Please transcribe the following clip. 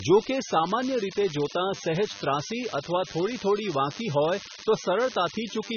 જો કે, સામાન્ય રીતે જોતાં સહેજ ત્રાંસી અથવા થોડી થોડી વાંકી હોય તો સરળતાથી ચૂકી